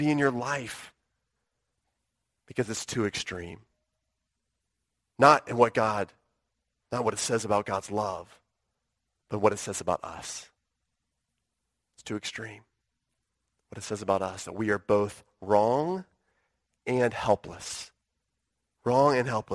be in your life? Because it's too extreme. Not in what God not what it says about God's love, but what it says about us. It's too extreme. What it says about us, that we are both wrong and helpless. Wrong and helpless.